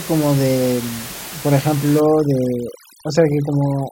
como de, mm, por ejemplo, de, o sea que como,